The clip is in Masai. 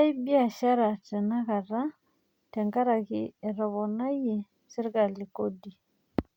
biashara tenakata tenkaraki etoponayie serkali kodi.